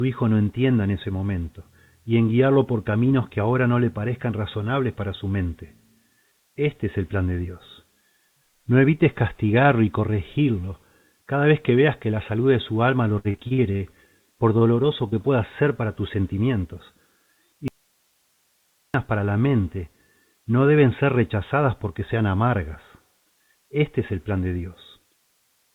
hijo no entienda en ese momento y en guiarlo por caminos que ahora no le parezcan razonables para su mente. Este es el plan de Dios. No evites castigarlo y corregirlo, cada vez que veas que la salud de su alma lo requiere, por doloroso que pueda ser para tus sentimientos. Y para la mente no deben ser rechazadas porque sean amargas. Este es el plan de Dios.